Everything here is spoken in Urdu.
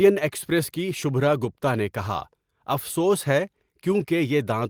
ایکسپریس کی شبھرا گپتا نے کہا 'افسوس ہے کیونکہ یہ دانتوں